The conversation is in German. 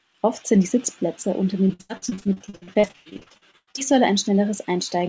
Oft sind die Sitzplätze unter den Besatzungsmitgliedern festgelegt; dies soll ein schnelleres Einsteigen